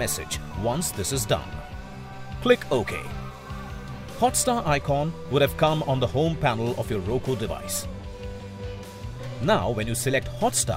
message once this is done. Click OK. Hotstar icon would have come on the home panel of your Roku device. Now when you select Hotstar